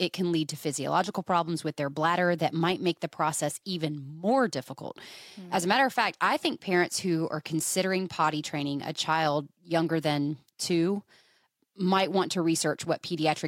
It can lead to physiological problems with their bladder that might make the process even more difficult. Mm. As a hmm. matter of fact, I think parents who are considering potty training a child younger than two, might want to research what pediatric